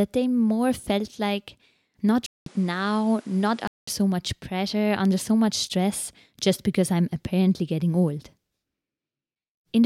that they more felt like not right now, not under so much pressure, under so much stress, just because I'm apparently getting old. In the